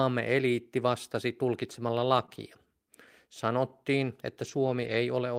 maamme eliitti vastasi tulkitsemalla lakia. Sanottiin, että Suomi ei ole